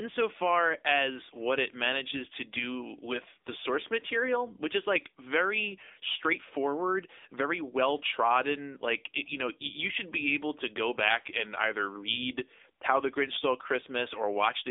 insofar as what it manages to do with the source material, which is like very straightforward, very well trodden, like it, you know, you should be able to go back and either read how the Grinch Stole Christmas or watch the